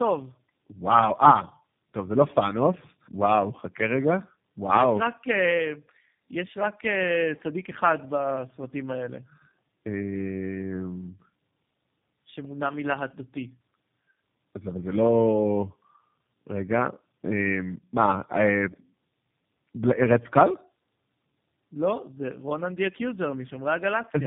הטוב. וואו, אה, טוב, זה לא פאנוס. וואו, חכה רגע. וואו. יש רק, אה, יש רק אה, צדיק אחד בסרטים האלה. אמ, שמונע מלהט דתי. אז אבל זה לא... רגע, אמ, מה, רץ קל? לא, זה רונן די אקיוזר משומרי הגלקסיה.